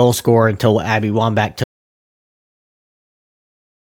goal scorer until Abby Wambach took